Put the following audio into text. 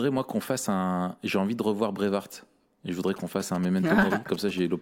moi, qu'on fasse un. J'ai envie de revoir Brevart. Et je voudrais qu'on fasse un Memento Mori. Comme ça, j'ai